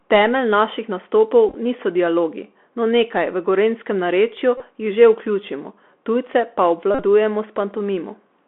Temelj naših nastopov niso dialogi, no nekaj, v gorenjskem narečju, jih že vključimo, tujce pa obvladujemo s pantomimo.